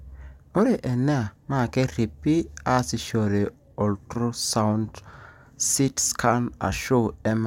ore ena na keripi easishore ultrasound Ctscan ashu